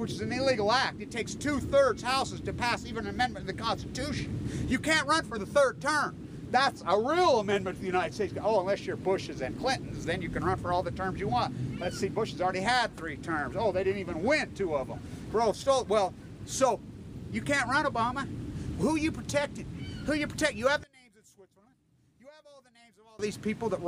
which is an illegal act. It takes two-thirds houses to pass even an amendment to the Constitution. You can't run for the third term. That's a real amendment to the United States. Oh, unless you're Bush's and Clinton's, then you can run for all the terms you want. Let's see, Bush has already had three terms. Oh, they didn't even win two of them. Bro, stole, well, so you can't run, Obama. Who you protecting? Who you protect? You have the names in Switzerland. You have all the names of all these people that